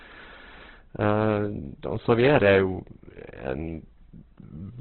d Og han Xavier er jo en